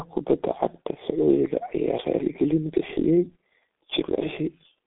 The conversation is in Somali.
kubadda cagta Sacuudiga ayaa raaligelin bixiyay Jimcihii.